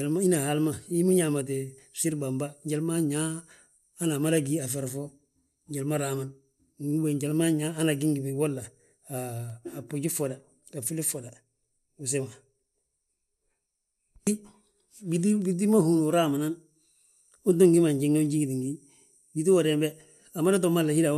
njali ma, hin Haala ma hi ma hi ñaamati bsiri bamba. Njali ma nyaa hana mada gí a feri fo, njali ma raa man, uben njali ma nyaa hana agí ngi bigolla a boji ffoda a filli ffoda, usiim ma. Hi bíŧi ma húri yaa uraa man unto ngi hi ma anjiŋne unjiigiti ngi hi, biti uwodi hembe, amada to mahla hina